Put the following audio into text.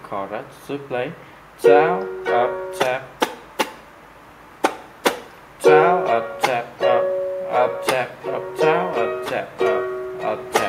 to play down up tap down up tap up up tap up down up tap up up tap